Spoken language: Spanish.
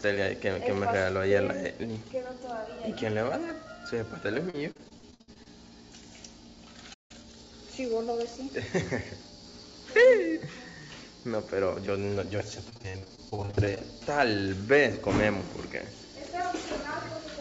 pastel que, me regaló ayer la Eli. todavía. ¿Y quién le va a dar? Si el pastel es mío. Si vos lo decís. no, pero yo, yo siento que postre tal vez comemos porque...